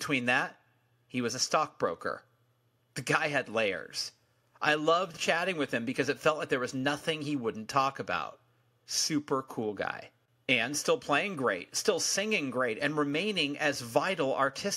between that, he was a stockbroker. The guy had layers. I loved chatting with him because it felt like there was nothing he wouldn't talk about. Super cool guy. And still playing great, still singing great, and remaining as vital